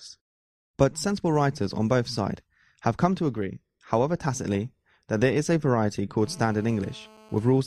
But sensible writers on both sides have come to agree, however tacitly, that there is a variety called Standard English, with rules